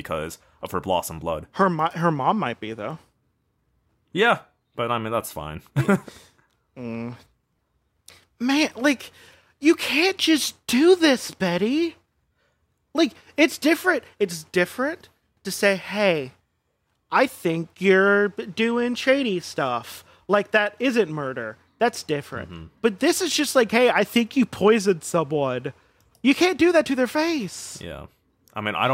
because of her Blossom blood. Her mo- her mom might be though. Yeah, but I mean that's fine. mm. Man, like you can't just do this, Betty. Like it's different. It's different to say, "Hey, I think you're doing shady stuff. Like that isn't murder. That's different. Mm-hmm. But this is just like, hey, I think you poisoned someone. You can't do that to their face. Yeah. I mean, I don't